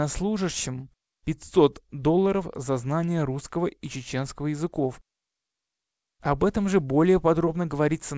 военнослужащим 500 долларов за знание русского и чеченского языков. Об этом же более подробно говорится